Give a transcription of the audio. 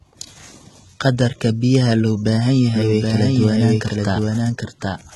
Qadarka biyaha loo baahan yahay way kala duwanaan kartaa.